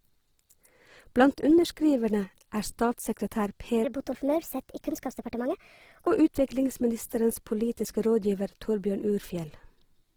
Blant underskriverne er statssekretær Per Botolf Maurseth i Kunnskapsdepartementet og utviklingsministerens politiske rådgiver Torbjørn Urfjell.